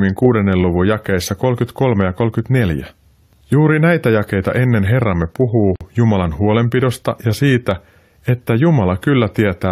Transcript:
kuudennen luvun jakeissa 33 ja 34 – Juuri näitä jakeita ennen Herramme puhuu Jumalan huolenpidosta ja siitä, että Jumala kyllä tietää